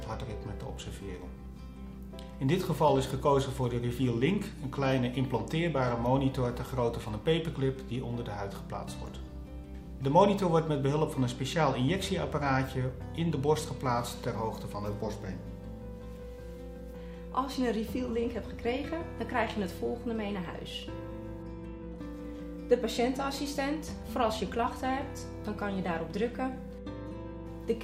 hartritme te observeren. In dit geval is gekozen voor de Reveal Link, een kleine implanteerbare monitor ter grootte van een paperclip die onder de huid geplaatst wordt. De monitor wordt met behulp van een speciaal injectieapparaatje in de borst geplaatst ter hoogte van het borstbeen. Als je een Reveal Link hebt gekregen, dan krijg je het volgende mee naar huis. De patiëntenassistent, voor als je klachten hebt, dan kan je daarop drukken. De